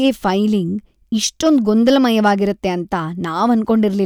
Filing ಇಷ್ಟೊಂದ್ ಗೊಂದಲಮಯವಾಗಿರತ್ತೆ ಅಂತ ನಾವ್ ಅನ್ಕೊಂಡಿರ್ಲಿಲ್ಲ!